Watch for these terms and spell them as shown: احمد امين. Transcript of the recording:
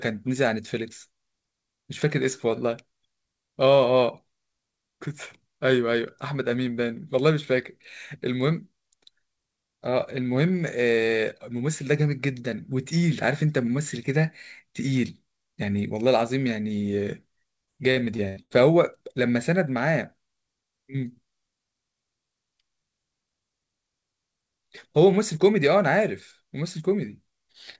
كان نزل على نتفليكس مش فاكر اسمه والله اه اه كنت ايوه ايوه احمد امين باين والله مش فاكر المهم اه المهم آه الممثل ده جامد جدا وتقيل عارف انت ممثل كده تقيل يعني والله العظيم يعني آه، جامد يعني فهو لما سند معاه مم، هو ممثل كوميدي اه انا عارف ممثل كوميدي